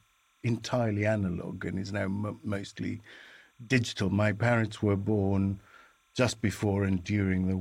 entirely analog and is now m- mostly digital. My parents were born just before and during the